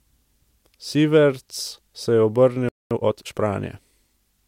Siverts se je obrnil od špranje.